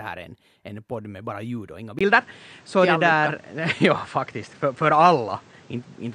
här är en, en podd med bara ljud och inga bilder. Så det där, ja faktiskt, för, för alla, inte, inte